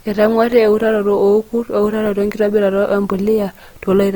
Eitung'wari eutaroto oorkurt. Eutaroto enkitoburata empuliya